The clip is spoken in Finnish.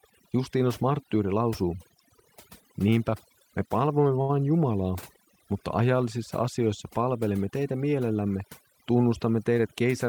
Justinus Marttyyri lausuu, Niinpä, me palvomme vain Jumalaa, mutta ajallisissa asioissa palvelemme teitä mielellämme, tunnustamme teidät keisareiksi